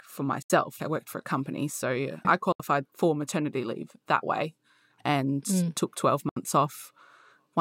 for myself. I worked for a company. So I qualified for maternity leave that way and mm. took 12 months off